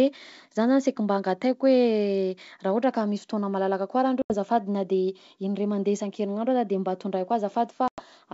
de zany zany saika mba hangatahiko hoe raha ohatra ka misy fotoagna malalaka koa raha andreo azafady na de i- indray mandeha isan-kerignandro aza de mba tondray koa azafady fa